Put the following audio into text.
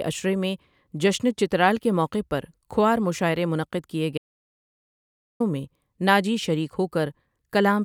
عشرے میں جشن چترال کے موقعوں پر کھوار مشاعرے منقعید کیے میں ناجی شریک ہوکر کلام